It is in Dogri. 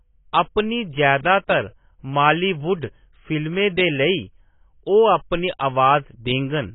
अपनी जैदातर मालीवुड फिल्में दे लेई, ओह्‌‌ अपनी अवाज देङन।